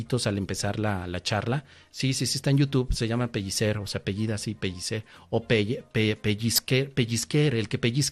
al empezar la, charla. Sí, sí, sí, está en YouTube, se llama Pellicer, o sea, apellida así, Pellicer, o pelle, pellizquer, el que pellizca,